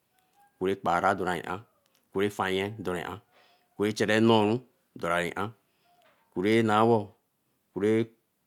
wey kpara doriya, oku chere neeru doraninya kura nawo kura